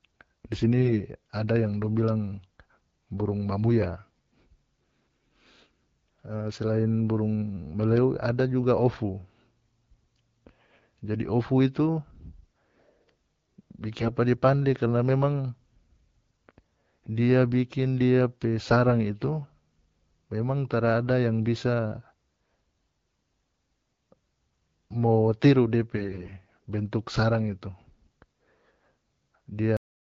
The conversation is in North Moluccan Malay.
Di sini ada yang dong bilang burung mamuya e selain burung meleu ada juga ofu jadi ofu itu bikapa dia pande karna memang dia bikin dia pe sarang itu memang tarada yang bisa mo tiru dia pe bentuk sarang itu dia